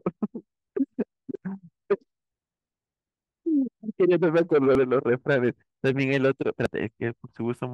Que yo no me acuerdo de los refranes. También el otro, espérate, el que por su gusto